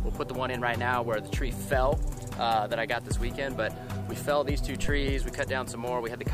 will put the one in right now where the tree fell uh, that I got this weekend, but we fell these two trees, we cut down some more. We had the